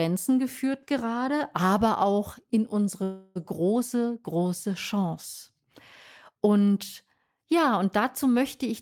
Grenzen geführt gerade, aber auch in unsere große, große Chance. Und ja, und dazu möchte ich